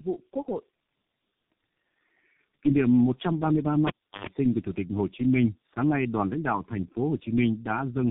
vụ Quốc hội. Kỷ niệm 133 năm sinh của Chủ tịch Hồ Chí Minh, sáng nay đoàn lãnh đạo thành phố Hồ Chí Minh đã dâng